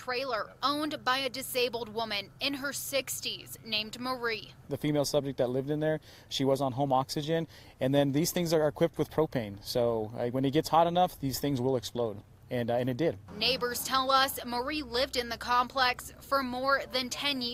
trailer owned by a disabled woman in her 60s named Marie. The female subject that lived in there, she was on home oxygen. And then these things are equipped with propane. So uh, when it gets hot enough, these things will explode. And, uh, and it did. Neighbors tell us Marie lived in the complex for more than 10